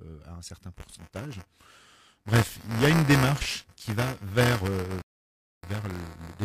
à un certain pourcentage. Bref, il y a une démarche qui va vers, euh, vers le,